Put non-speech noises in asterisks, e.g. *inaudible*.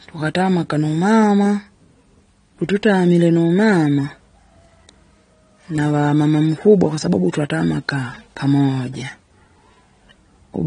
tukatamwa akanumama, witutamile numama, *noise* navamama mkubwa kwasababu twatamaka pamoja.